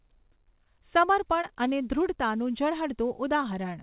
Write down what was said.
સમર્પણ અને દૃઢતાનું ઝળહળતું ઉદાહરણ!